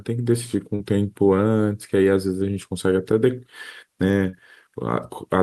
Tem que decidir com o tempo antes, que aí às vezes a gente consegue até de- a, a